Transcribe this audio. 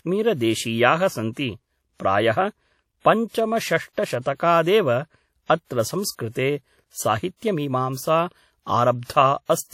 काश्मीरदेशीयाः सन्ति प्रायः पञ्चमषष्टशतकादेव अत्र संस्कृते साहित्यमीमांसा आरब्धा अस्ति